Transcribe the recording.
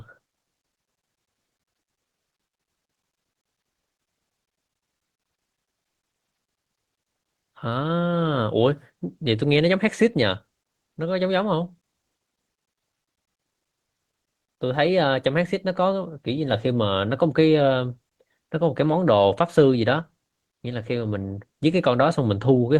À, ủa, vậy tôi nghe nó giống Hexit nhờ, nó có giống giống không? Tôi thấy ờ, trong Hexit nó có kiểu như là khi mà nó có một cái ờ, nó có một cái món đồ pháp sư gì đó nghĩa là khi mà mình giết cái con đó xong mình thu cái